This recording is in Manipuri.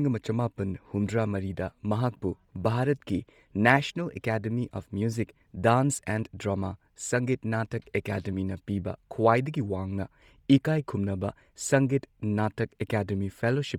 ꯑꯃ ꯆꯃꯥꯄꯟ ꯍꯨꯝꯗ꯭ꯔꯥ ꯃꯔꯤꯗ ꯃꯍꯥꯛꯄꯨ ꯚꯥꯔꯠꯀꯤ National Academy of Music, Dance and Drama Sangeet Natak ꯑꯦꯀꯥꯗꯃꯤꯅ ꯄꯤꯕ ꯈ꯭ꯋꯥꯏꯗꯒꯤ ꯋꯥꯡꯅ ꯏꯀꯥꯏꯈꯨꯝꯅꯕ ꯁꯪꯒꯤꯠ ꯅꯥꯇꯛ ꯑꯦꯀꯥꯗꯃꯤ ꯐꯦꯂꯣꯁꯤꯞꯀꯤ